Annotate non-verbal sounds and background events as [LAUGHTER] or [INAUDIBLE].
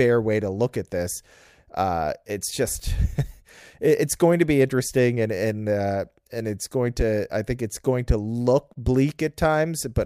fair way to look at this. Uh, it's just [LAUGHS] it's going to be interesting and and uh, and it's going to I think it's going to look bleak at times, but